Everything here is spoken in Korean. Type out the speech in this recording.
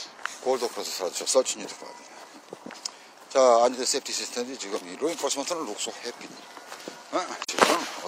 골드 크로스 사라지죠. 서치 뉴트 코마디. 자, 안지 세프티 시스템이 지금 이 로인포스먼트는 룩소 해피. 어? 지금